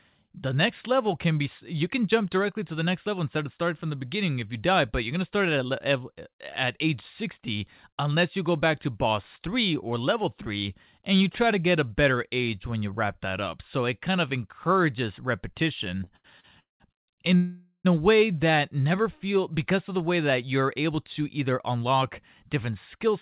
the next level can be you can jump directly to the next level instead of start from the beginning if you die but you're going to start at at age 60 unless you go back to boss 3 or level 3 and you try to get a better age when you wrap that up so it kind of encourages repetition in a way that never feel because of the way that you're able to either unlock different skill